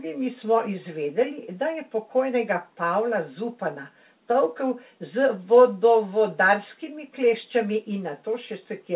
smo izvedeli, da je pokojnega Pavla Zupana tolkel z vodovodarskimi kleščami in nato še sekiro.